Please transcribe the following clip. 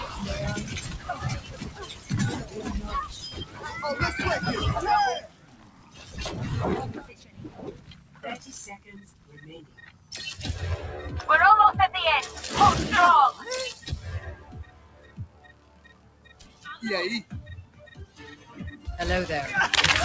Hello there.